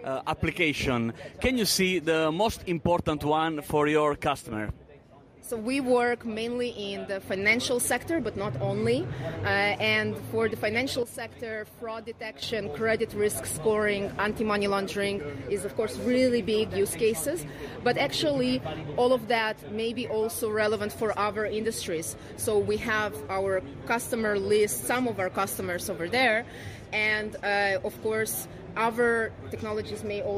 uh, application. Can you see the most important one for your customer? So we work mainly in the financial sector, but not only. Uh, and for the financial sector, fraud detection, credit risk scoring, anti-money laundering is, of course, really big use cases. But actually, all of that may be also relevant for other industries. So we have our customer list, some of our customers over there and uh, of course other technologies may